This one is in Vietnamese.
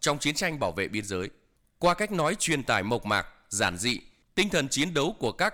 trong chiến tranh bảo vệ biên giới. Qua cách nói truyền tải mộc mạc, giản dị, tinh thần chiến đấu của các